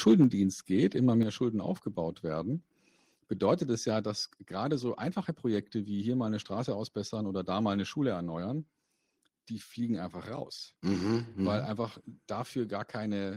Schuldendienst geht, immer mehr Schulden aufgebaut werden, bedeutet es ja, dass gerade so einfache Projekte wie hier mal eine Straße ausbessern oder da mal eine Schule erneuern, die fliegen einfach raus, mhm, mhm. weil einfach dafür gar keine,